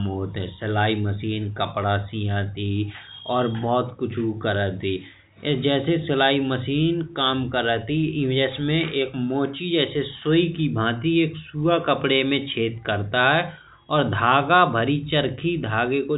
होते हैं। सिलाई मशीन कपडा सियात ही और बहुत कुछ करत है। जैसी सिलाई मशीन काम करती है। इसमें एक मोची जैसी सुई की भांति सुआ कपड़े में छेद किया जाता है। और धागा भारी चरखी कपड़े को